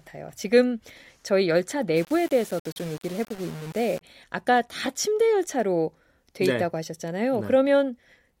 같아요. 지금 저희 열차 내부에 대해서도 좀 얘기를 해보고 있는데 아까 다 침대 열차로 돼 네. 있다고 네. 하셨잖아요. 네. 그러면